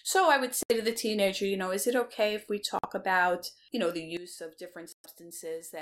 so i would say to the teenager you know is it okay if we talk about you know the use of different substances